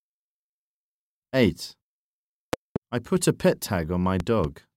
8. I put a pet tag on my dog.